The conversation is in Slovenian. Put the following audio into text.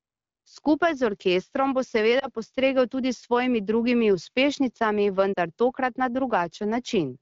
Skupaj z orkestrom bo seveda postregel tudi s svojimi drugimi uspešnicami, vendar tokrat na drugačen način.